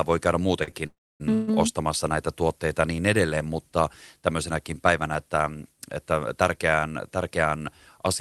voi käydä muutenkin mm. ostamassa näitä tuotteita niin edelleen, mutta tämmöisenäkin päivänä, että, että tärkeään, tärkeään